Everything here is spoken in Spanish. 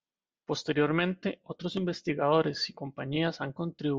Posteriormente otros investigadores y compañías han contribuido